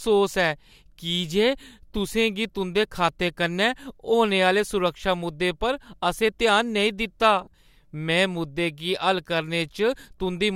अफसोस ऐ की जे तुसें गी तुंʼदे खाते कन्नै होने आह्‌ले सुरक्षा मुद्दें पर असें ध्यान नेईं दित्ता। मैं मुद्दें गी हल करने च तुंʼदी